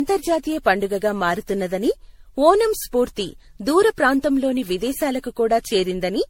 అంతర్జాతీయ పండుగగా మారుతున్నదని, ఓనం స్ఫూర్తి దూర ప్రాంతంలోని విదేశాలకు కూడా చేరిందని